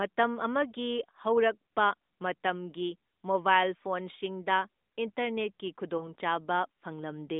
ꯃꯇꯝ ꯑꯃꯒꯤ ꯍꯧꯔꯛꯄ ꯃꯇꯝꯒꯤ ꯃꯣꯕꯥꯏꯜ ꯐꯣꯟꯁꯤꯡꯗ ꯏꯟꯇꯔꯅꯦꯠꯀꯤ ꯈꯨꯗꯣꯡꯆꯥꯕ ꯐꯪꯂꯝꯗꯦ꯫